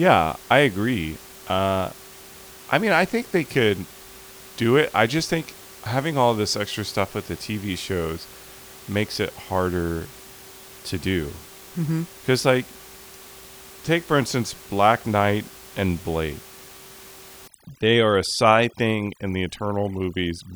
Yeah, I agree. Uh, I mean, I think they could do it. I just think having all this extra stuff with the TV shows makes it harder to do. Because, mm-hmm. like, take for instance Black Knight and Blade. They are a side thing in the Eternal movies,